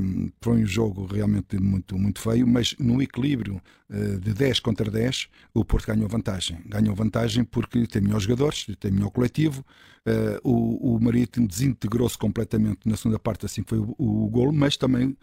Um, foi um jogo realmente muito, muito feio, mas no equilíbrio uh, de 10 contra 10, o Porto ganhou vantagem. Ganhou vantagem porque tem melhores jogadores, tem melhor coletivo. Uh, o, o Marítimo desintegrou-se completamente na segunda parte, assim que foi o, o, golo, mas também